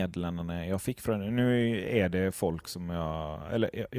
meddelandena jag fick från... Nu är det folk som jag... Eller